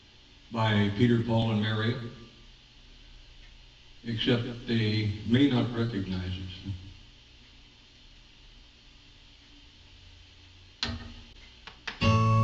by Peter, Paul, and Mary, except they may not recognize it.